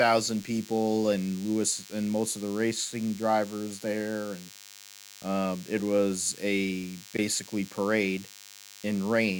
80,000 people and Lewis and most of the racing drivers there. And um, it was a basically parade in rain,